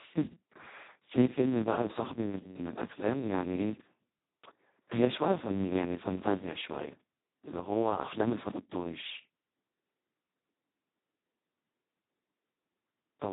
في فيلم بقى يا صاحبي من, ال- من الأفلام يعني إيه هي شوية فن يعني فانتازيا شوية اللي هو أحلام الفتى الطايش طب